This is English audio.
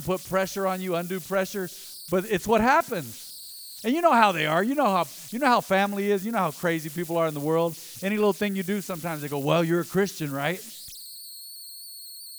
put pressure on you, undue pressure, but it's what happens. And you know how they are. You know how you know how family is. You know how crazy people are in the world. Any little thing you do, sometimes they go, "Well, you're a Christian, right?"